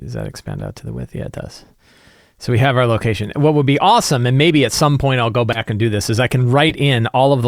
does that expand out to the width? Yeah, it does. So we have our location. What would be awesome, and maybe at some point I'll go back and do this, is I can write in all of the